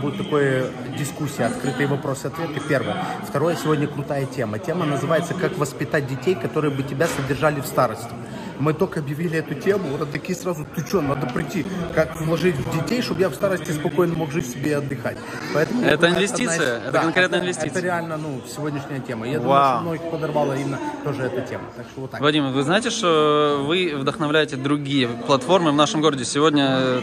будет такая дискуссия, открытые вопросы-ответы, первое. Второе, сегодня крутая тема. Тема называется «Как воспитать детей, которые бы тебя содержали в старости». Мы только объявили эту тему, родаки сразу, ты что, надо прийти, как вложить в детей, чтобы я в старости спокойно мог жить себе и отдыхать. Поэтому это вот, инвестиция, одна из... это да, конкретная инвестиция. Это реально, ну, сегодняшняя тема. Я Вау. думаю, что многих подорвала именно тоже эта тема. Так что вот так. Вадим, вы знаете, что вы вдохновляете другие платформы в нашем городе? Сегодня э,